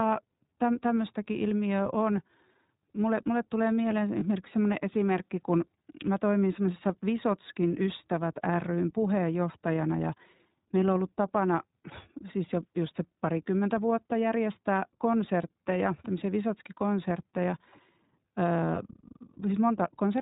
täm- tämmöistäkin ilmiö on. Mulle, mulle tulee mieleen esimerkiksi semmoinen esimerkki, kun mä toimin semmoisessa Visotskin ystävät ryn puheenjohtajana ja meillä on ollut tapana siis jo just se parikymmentä vuotta järjestää konsertteja, tämmöisiä Visotski-konsertteja, öö, siis monta